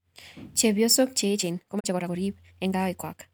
Chepiosok che echen ko meche kora korip ing kawek kwak.